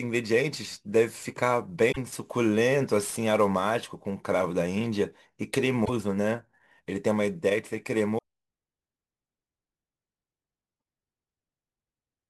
ingredientes, deve ficar bem suculento, assim, aromático, com cravo da Índia e cremoso, né? Ele tem uma ideia de ser cremoso.